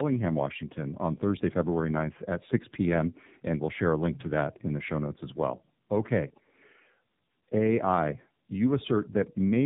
Bellingham, Washington on Thursday, February 9th at 6 p.m., and we'll share a link to that in the show notes as well. Okay. AI. You assert that